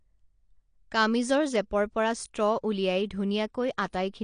কামিজৰ জেপৰপৰা ষ্ট্ৰ উলিয়াই ধুনীয়াকৈ আটাইখিনি